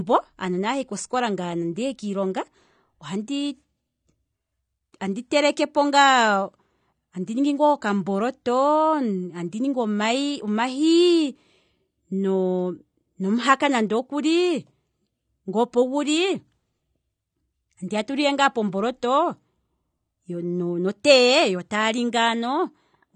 aanona yahe kosikola nangaye ndihe kiilonga, ohandi telekepo ngaa, andi ningi ngaa okamboloto, andi ningi omahi, nomuhaka nande okuli nge opoguli, andiya tulile nga pomboloto, no tea yo taali ngaano,